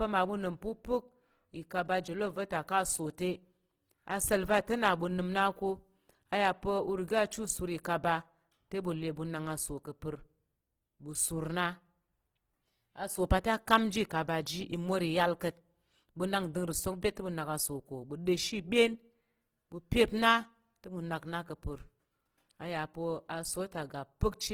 mabu nang pakpak i ka̱ ɓa jolove ve tak aso te a sa̱l va̱to na ɓu nəm na ko a ya pa ure ga chit a shir i ka̱ ɓa te ɓu le ɓu nak aso ka pər ɓu sur na a saopate i kang ji i ƙa̱ ɓa ji i mor i yal ka̱t ɓu nak ndəng nruguk byet te ɓu nak a so ko bi da̱shi byen ɓu pye na te ɓu na nak na ka par iya pa a sota ga pak chit